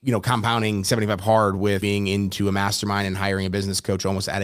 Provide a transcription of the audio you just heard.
you know, compounding 75 hard with, being into a mastermind and hiring a business coach almost at